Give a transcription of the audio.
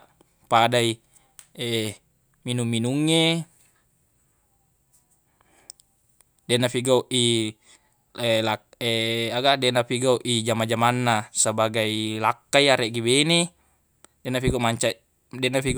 padai minu-minungnge deq nafigauq i aga deq nafigauq i jama-jamanna sebagai lakkai yareggi bene deq nafigauq mancaj- deq nafigauq